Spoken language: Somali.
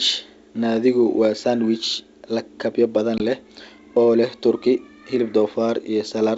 naadigu waa sandwich lakabyo badan leh oo leh turki, hilib doofaar, iyo salaar.